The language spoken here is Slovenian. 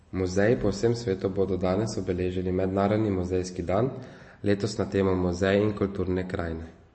Muzeji po vsem svetu bodo danes obeležili mednarodni muzejski dan, letos na temo Muzeji in kulturne krajine.